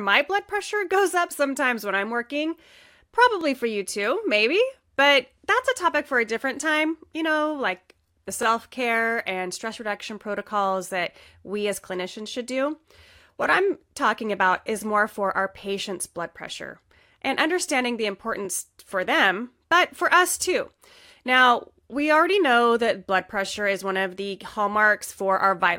my blood pressure goes up sometimes when I'm working. Probably for you too, maybe, but that's a topic for a different time, you know, like the self care and stress reduction protocols that we as clinicians should do. What I'm talking about is more for our patients' blood pressure and understanding the importance for them, but for us too. Now, we already know that blood pressure is one of the hallmarks for our vital